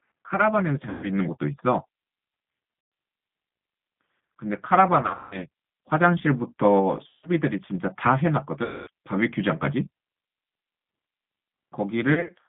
카라반에서 잘 있는 것도 있어. 근데 카라반 안에 화장실부터 설비들이 진짜 다 해놨거든. 바비큐장까지. 거기를